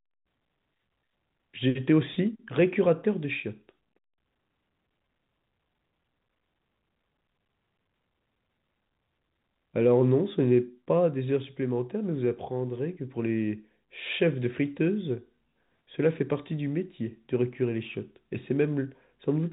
J'étais aussi récurateur de chiottes. Alors non, ce n'est pas des heures supplémentaires, mais vous apprendrez que pour les chefs de friteuse, Cela fait partie du métier de récurer les chiottes, et c'est même l- sans doute